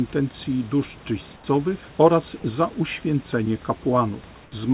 intencji dusz czyśćcowych oraz za uświęcenie kapłanów.